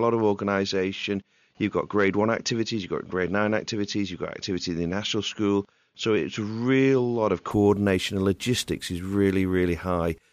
a lot of organisation. You've got grade one activities, you've got grade nine activities, you've got activity in the national school. So it's a real lot of coordination and logistics is really, really high.